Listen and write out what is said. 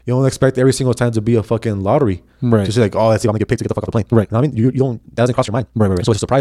You don't expect every single time to be a fucking lottery. Right. Just like oh let's see if I'm gonna get picked to get the fuck off the plane. Right. You know what I mean? You you don't that doesn't cross your mind. Right, right, right. So it's a surprise